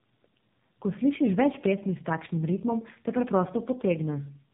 Ko slišiš več pesmi s takšnim ritmom, te preprosto potegne.